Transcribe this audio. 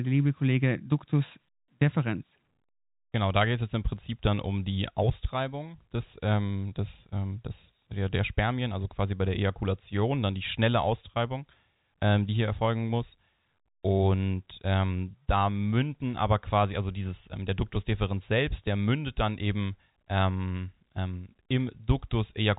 der liebe Kollege Ductus deferens. Genau, da geht es jetzt im Prinzip dann um die Austreibung des, ähm, des, ähm, des, der, der, Spermien, also quasi bei der Ejakulation, dann die schnelle Austreibung, ähm, die hier erfolgen muss. Und ähm, da münden aber quasi, also dieses, ähm, der Ductus deferens selbst, der mündet dann eben ähm, ähm, im Ductus